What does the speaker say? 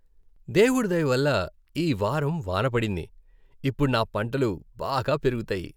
దేవుడి దయవల్ల ఈ వారం వాన పడింది. ఇప్పుడు నా పంటలు బాగా పెరుగుతాయి.